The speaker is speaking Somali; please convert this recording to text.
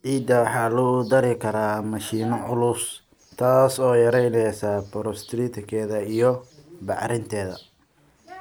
Ciidda waxaa lagu dari karaa mashiinno culus, taas oo yareyneysa porosity-keeda iyo bacrinteeda.